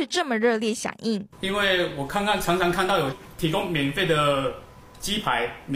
这么热烈响应。因为我看看常常看到有提供免费的鸡排、